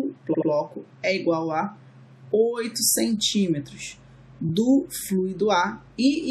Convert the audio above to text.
bloco é igual a 8 centímetros do fluido A e